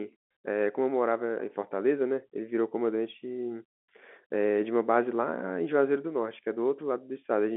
é, como eu morava em Fortaleza, né? Ele virou comandante, é, de uma base lá em Juazeiro do Norte, que é do outro lado do estado. A gente